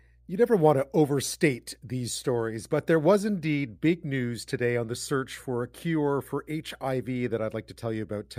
You never want to overstate these stories, but there was indeed big news today on the search for a cure for HIV that I'd like to tell you about